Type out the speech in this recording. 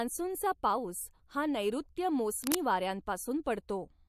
मान्सूनचा पाउस हा नैऋत्य मोसमी वाऱ्यांपासुन पडतो.